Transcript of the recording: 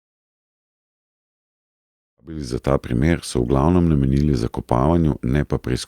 Sredstva, ki so jih uporabili za ta primer, so v glavnem namenili zakopavanju, ne pa